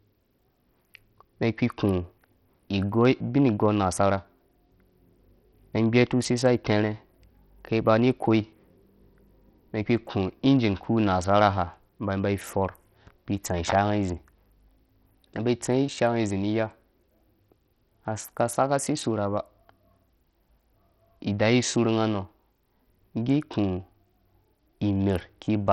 mɛn kpi iku ubin igɔɔ nasara mɛn gbɛtu sisa itɛrhe kɛ ba koi mɛn kpi ku engine kpu unasaraha mɛn ba for kpi tsã ishang zi mɛnbatsã ishaang zi ni iya ka saka si surha ba idaa isurha nganɔ nga kũ imer kũ